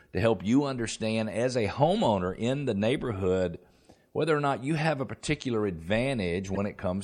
to help you understand, as a homeowner in the neighborhood, whether or not you have a particular advantage when it comes